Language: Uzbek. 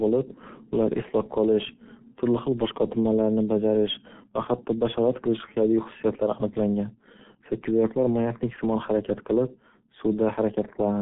bo'lib, ular eslab qolish, turli xil boshqatirmalarini bajarish va hatto bashorat qilish kabi xususiyatlari aniqlangan. Sakkizoqlar mayatniksimon harakat qilib, suvda harakat qilinadi.